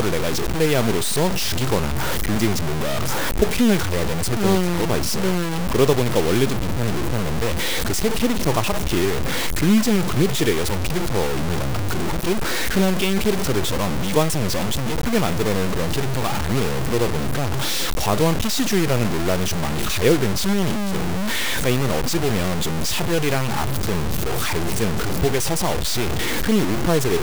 내가 이제 플레이함으로써 죽이거나 굉장히 이제 뭔가 폭행을 가야 되는 설정이 어, 들어가 있어요. 네. 그러다 보니까 원래도 비판이 높았는데 그 세 캐릭터가 하필 굉장히 근육질의 여성 캐릭터입니다. 그리고 또 흔한 게임 캐릭터들처럼 미관상 이제 엄청 예쁘게 만들어 놓은 그런 캐릭터가 아니에요. 그러다 보니까 과도한 PC주의라는 논란이 좀 많이 가열된 측면이 있죠. 음. 그러니까 이는 어찌 보면 좀 차별이랑 아픔, 뭐 갈등, 극복의 서사 없이 흔히 우파에서 왜